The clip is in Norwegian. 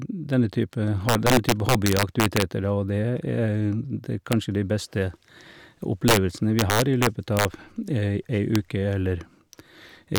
denne type har denne type hobbyaktiviteter, da, og det er det er kanskje de beste opplevelsene vi har i løpet av ei ei uke eller